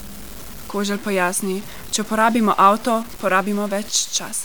Koželj pojasni: "Če uporabimo avto, porabimo več časa.